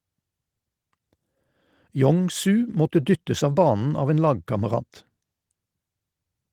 Yong-su måtte dyttes av banen av en lagkamerat.